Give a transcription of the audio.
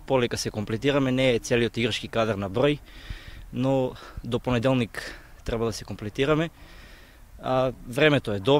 полека се комплетираме, не е целиот играчки кадар на број но до понеделник треба да се комплетираме. А, времето е добро,